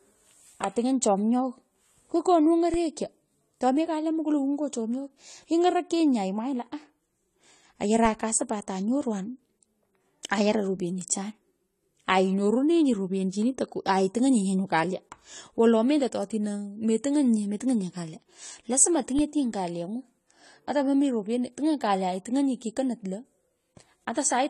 aa tuny’onyi chomyogh ku konu ny’orekyo to mi kalya mukulaung’u ngo chomyogh inyorokenyi aimwaanyi, lo aa, ayarun kasi pat anyorwan ayaran ropyenichan, ainyorunenyi ropyenichini, aiting’enyinye nyo kalya wolo mendo totino metinyenyinye metiny’enyinye kalya lasma tingetinyi kalyeng’u, ata momit ropyenu, ting’enyi kalya aituny’ony kikonot lo ata sai